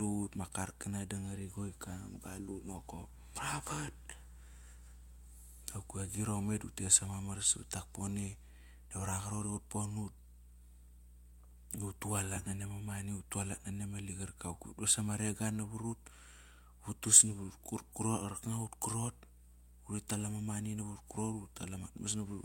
Kalut, ma karkona da ngari go ikam kalut nakop pavat. Kiagirong me do utes ama mar savat kiak pone nava rha qarot i qot ponut. Ba utualat nani ama mani, utalat nani ama ligkarka, vukpuk sama rega navo rut utas navar ut krot, qarkanga ut krot, uri tal ama mani navat ut krot, uri tal ama mani navat ut krot, uri tal